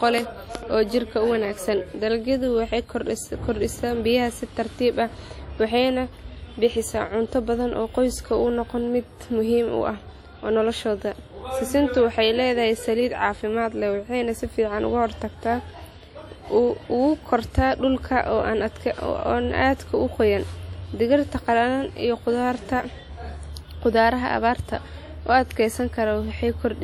leh oo jirka u wanaagsan. Galleydu waxay korodhsataa biyaha si tartiib ah waxayna bixisaa cunto badan oo qoysaska u noqota mid muhiim u ah noloshooda. Sisintu waxay leedahay saliid caafimaad leh waxayna si fiican ugu kortaa dhulka aan aadka u qoynayn. Digirta qallalan iyo qudaaraha abaarta u adkeysan kara waxay